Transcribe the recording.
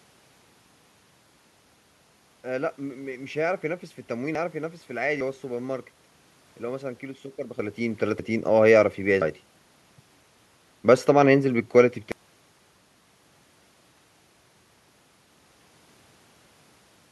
آه لا م م- مش هيعرف ينافس في التموين هيعرف ينافس في العادي اللي هو السوبر ماركت اللي هو مثلا كيلو السكر ب 35 ب 33 اه هيعرف يبيع عادي بس طبعا هينزل بالكواليتي بتاعه